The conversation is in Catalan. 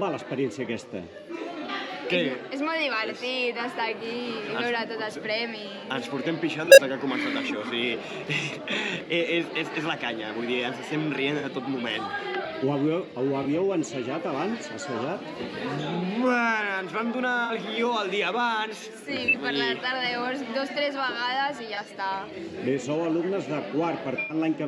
va l'experiència aquesta? Què? És, molt divertit estar aquí i veure ens... tots els premis. Ens portem pixant des que ha començat això, o sigui... Eh, és, és, és la canya, vull dir, ens estem rient a tot moment. Ho havíeu, ho havíeu ensajat abans? Assajat? Bueno, ens van donar el guió el dia abans. Sí, per la tarda, llavors dos, tres vegades i ja està. Bé, sou alumnes de quart, per tant l'any que